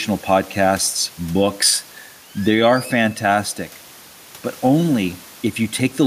podcasts, books, they are fantastic, but only if you take the